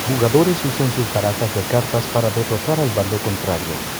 jugadores usan sus barajas de cartas para derrotar al bando contrario.